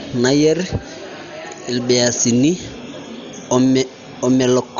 nayer lbeasini emelok